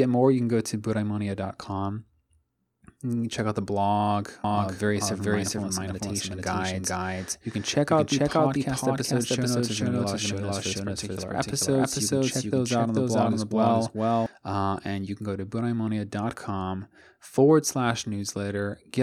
get more, you can go to buddhaimonia.com you mm, can check out the blog, uh, various different mindfulness and meditation guides. You can check out the podcast episode show notes. There's going to be a lot of show notes for this particular episode, so you can check those out on the blog as well. Uh, and you can go to buddhaimonia.com forward slash newsletter. Get